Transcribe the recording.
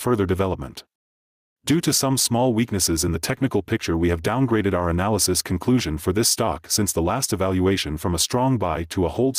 further development. Due to some small weaknesses in the technical picture we have downgraded our analysis conclusion for this stock since the last evaluation from a strong buy to a hold